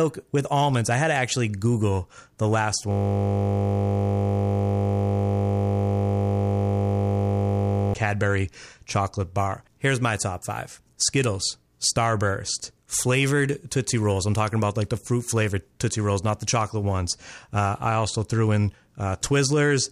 Milk with almonds. I had to actually Google the last Cadbury chocolate bar. Here's my top five: Skittles, Starburst, flavored Tootsie Rolls. I'm talking about like the fruit flavored Tootsie Rolls, not the chocolate ones. Uh, I also threw in uh, Twizzlers